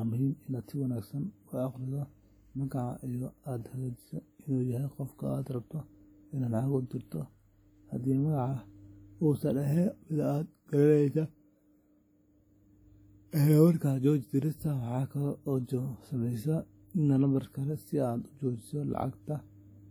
muhiim inaad si wanaagsan u akhrido magacaas oo aad xaqiijiso inuu yahay qofka aad rabto inaad lacag u dirto. Haddii magacaasi uusan ahayn mid aad garanayso, isla markiiba jooji dirista. Waxaa kale